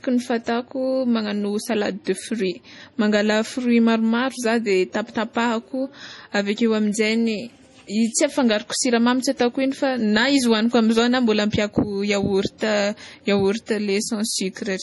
ny fataoko magnagno salade de fruit, mangala fruit maromaro zah de tapitapahiko, avekeo aminjegny, tsy afangaroko siramamy tsy ataoko ino fa na izy hoaniko amizao na mbola ampiàko yaorta yaorta le sans sucre